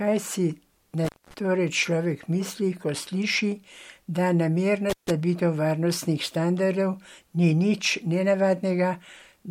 Kaj si naj torej človek misli, ko sliši, da namerna slabitev varnostnih standardov ni nič nenavadnega,